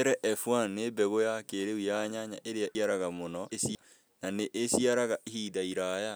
F1 nĩ mbegu ya kĩĩrĩu ya nyanya ĩria ĩciaraga mũno na nĩ ĩciaraga ihinda iraya.